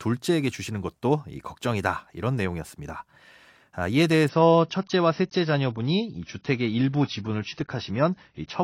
둘째에게 주시는 것도 이 걱정이다 이런 내용이었습니다. 아, 이에 대해서 첫째와 셋째 자녀분이 이 주택의 일부 지분을 취득하시면 이